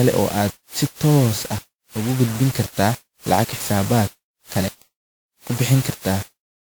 kale oo aad si toos ah ugu gudbin kartaa lacag xisaabad kale kubixin kartaa